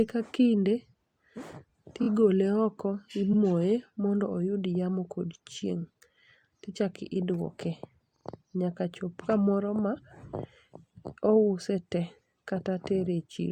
ka kinde, tigole oko imoye mondo oyud yamo kod chieng' tichak iduoke, nyaka chop kamoro ma ouse te, kata tere e chiro